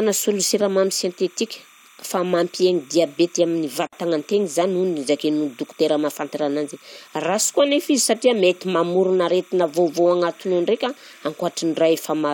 solon-siramamy sentetika fa mampihegny diabety amin'ny vatagnan-tegna zany hono zakain'ny dokotera mahafantatra ananjy, rasy koa anefa izy satria mety mamorona aretina vaovao agnatinao ndraika ankoatry ny raha efa